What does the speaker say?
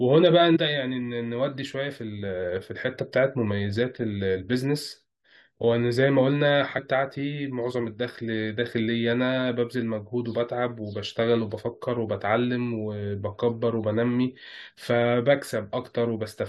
وهنا بقى نبدأ يعني ن- نودي شوية في ال- في الحتة بتاعت مميزات ال- البيزنس وأنا زي ما قلنا حاجة بتاعتي معظم الدخل داخل لي أنا ببذل مجهود وبتعب وبشتغل وبفكر وبتعلم وبكبر وبنمي فبكسب أكتر وبستفاد